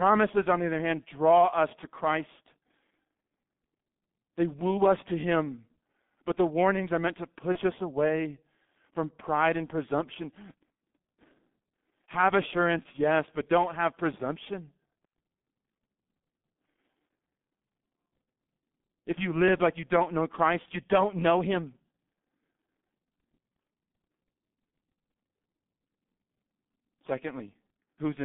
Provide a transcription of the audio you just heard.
Promises, on the other hand, draw us to Christ. They woo us to Him. But the warnings are meant to push us away from pride and presumption. Have assurance, yes, but don't have presumption. If you live like you don't know Christ, you don't know Him. Secondly, who's